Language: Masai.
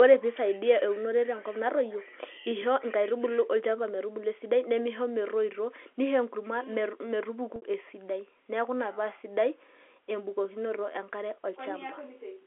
ore peisaidia eunore tenkop natoyio ,ishoo nkaitubulu olchampa metubulu esidai nemeisho metoito, neisho enkurma metupuku esidai ,Neaku ina paasidai embukokinoto enkare olchamba .